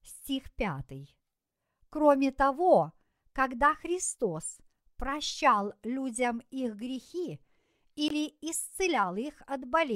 стих 5. Кроме того, когда Христос прощал людям их грехи или исцелял их от